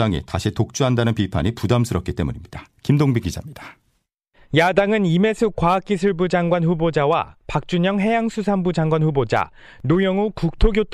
여당이 다시 독주한다는 비판이 부담스럽기 때문입니다. 김동비 기자입니다. 야당은 임혜숙 과학기술부 장관 후보자와 박준영 해양수산부 장관 후보자, 노영우 국토교통부